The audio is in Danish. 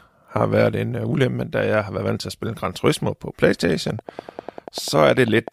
har været en øh, ulempe, da jeg har været vant til at spille Gran Turismo på Playstation, så er det lidt